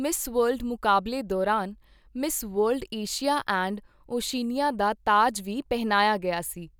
Miss World ਮੁਕਾਬਲੇ ਦੌਰਾਨ 'Miss World Asia and Oceania' ਦਾ ਤਾਜ ਵੀ ਪਹਿਨਾਇਆ ਗਿਆ ਸੀ।